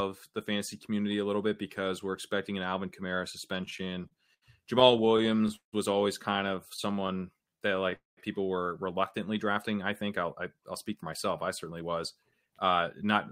of the fantasy community a little bit because we're expecting an Alvin Kamara suspension. Jamaal Williams was always kind of someone that like people were reluctantly drafting. I think I'll I, will i will speak for myself. I certainly was uh, not